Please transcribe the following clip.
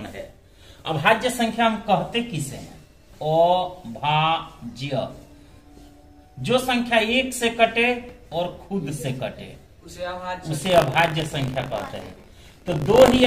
है अभाज्य संख्या हम कहते किसे हैं अभाज्य जो संख्या एक से कटे और खुद से कटे उसे अभाज्य संख्या कहते हैं तो दो ही